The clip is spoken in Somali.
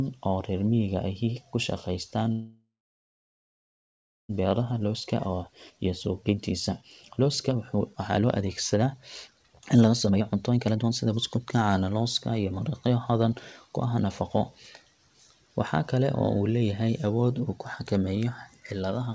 oo reer miyiga ahi ay ku shaqeystaan beeraha lowska iyo suuqgeyntiisa. Lowska waxaa loo adeegsadaa in lagu sameeyo cuntooyin kala duwan sida buskudka, caano lowska, iyo maraqyo hodan ku ah nafaqo. Waxaa kale oo uu leeyahay awood uu ku xakameeyo cilladaha